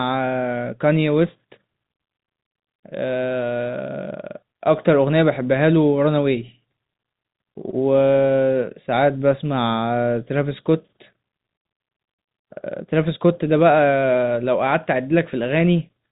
كاني ويست آه، اكتر اغنيه بحبها له رانا واي وساعات بسمع ترافيس سكوت ترافيس سكوت ده بقى لو قعدت اعد لك في الاغاني